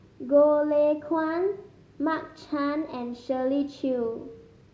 Goh Lay Kuan Mark Chan and Shirley Chew